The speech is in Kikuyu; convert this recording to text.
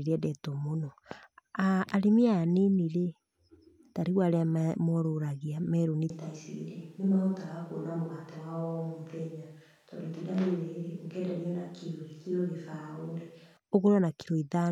nĩrĩendetũo mũno. Arĩmi aya anini-rĩ, tarĩu arĩa morũragia meroni ta ici-rĩ, nĩmahotaga kuona mũgate wa o mũthenya. Tondũ itunda rĩrĩ-rĩ, ũngĩenderio na kiro-rĩ, kiro gĩbaũ-rĩ, ũgũre ona kiro ithano